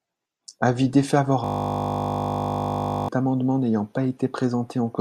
Avis défavorable amendement n’ayant pas été présenté en